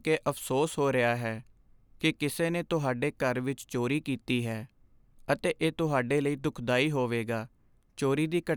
ਕੇ ਅਫ਼ਸੋਸ ਹੋ ਰਿਹਾ ਹੈ ਕੀ ਕਿਸੇ ਨੇ ਤੁਹਾਡੇ ਘਰ ਵਿੱਚ ਚੋਰੀ ਕੀਤੀ ਹੈ ਅਤੇ ਇਹ ਤੁਹਾਡੇ ਲਈ ਦੁੱਖਦਾਈ ਹੋਵੇਗਾ ਚੋਰੀ ਦੀ